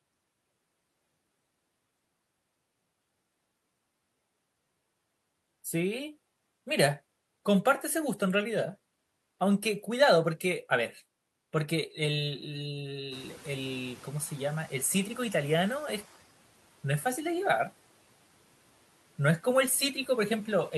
Sí. Mira, comparte ese gusto en realidad. Aunque cuidado, porque, a ver, porque el, el, ¿cómo se llama? El cítrico italiano es, no es fácil de llevar. No es como el cítrico, por ejemplo,